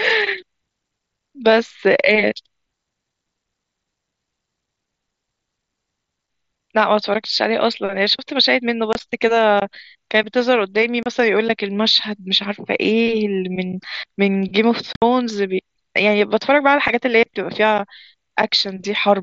بس آه، لا ما اتفرجتش عليه اصلا يعني شفت مشاهد منه بس كده كانت بتظهر قدامي مثلا يقول لك المشهد مش عارفه ايه اللي من من جيم اوف ثرونز بي... يعني بتفرج بقى على الحاجات اللي هي بتبقى فيها اكشن دي حرب